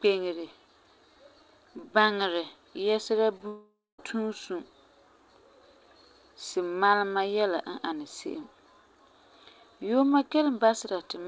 inkpeŋere, baŋerɛ yɛsera tuusum, si malema yɛla n ani se'em. Yuuma kelum basera ti